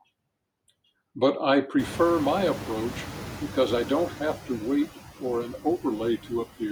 But I prefer my approach because I don't have to wait for an overlay to appear